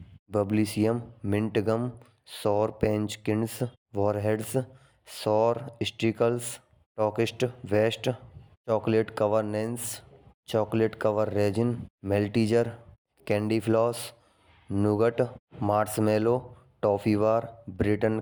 Bubblicious, mint gum sour punch gums, Warheads. Sour स्टर्ल कॉल वेस्ट, चॉकलेट कवर नेंस, chocolate cover resin. Maltesers, candy floss, nougat, marshmallow, toffee वॉर brittle candy के लिए सर और स्टिकर पश्चिम चॉकलेट शासन चॉकलेट कवर उग्र पिघल